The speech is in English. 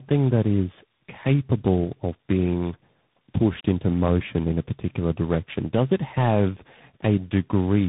that is capable of being pushed into motion in a particular direction, does it have a degree